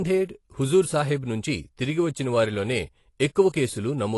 నాందేఢ్ హుజూర్సాహిబ్ నుంచి తిరిగి వచ్చిన వారిలోనే ఎక్కువ కేసులు